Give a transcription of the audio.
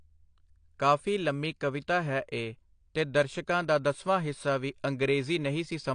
ਕਾਫੀ ਲੰਮੀ ਕਵਿਤਾ ਹੈ ਇਹ, ਤੇ ਦਰਸ਼ਕਾਂ ਦਾ ਦਸਵਾਂ ਹਿੱਸਾ ਵੀ ਅੰਗਰੇਜ਼ੀ ਨਹੀਂ ਸੀ